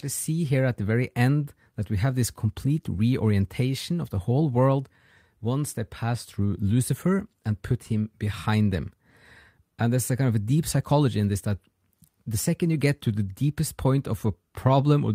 see here at the very end, that we have this complete reorientation of the whole world once they pass through Lucifer and put him behind them. And there's a kind of a deep psychology in this that the second you get to the deepest point of a problem or